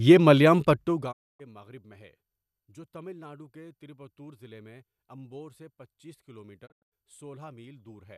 یہ ملیامپٹو گاؤں مغرب میں ہے جو تمل ناڈو کے تروپتر ضلع میں امبور سے پچیس کلومیٹر سولہ میل دور ہے.